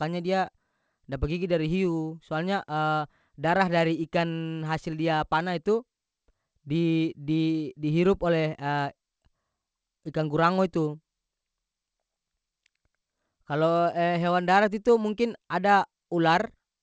makanya dia dapa gigi dari hiu soalnya darah dari ikan hasil dia panah itu di- di hirup oleh ikan gurango itu kalo hewan darat itu mungkin ada ular-